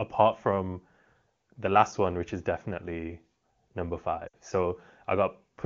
apart from the last one, which is definitely number five. So I got